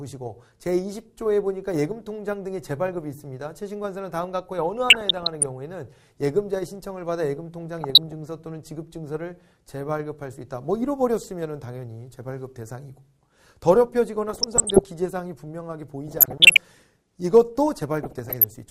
보시고 제20조에 보니까 예금통장 등의 재발급이 있습니다. 최신관서는 다음 각호의 어느 하나에 해당하는 경우에는 예금자의 신청을 받아 예금통장, 예금증서 또는 지급증서를 재발급할 수 있다. 뭐 잃어버렸으면 당연히 재발급 대상이고 더럽혀지거나 손상되어 기재사항이 분명하게 보이지 않으면 이것도 재발급 대상이 될 수 있죠.